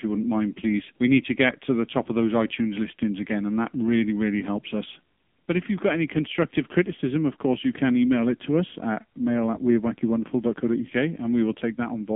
you wouldn't mind, please. We need to get to the top of those iTunes listings again, and that really, really helps us. But if you've got any constructive criticism, of course, you can email it to us at mail at weirdwackywonderful.co.uk and we will take that on